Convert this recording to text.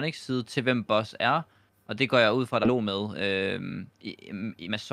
side til, hvem Boss er, og det går jeg ud fra, at dialog med øh, i, i Masonic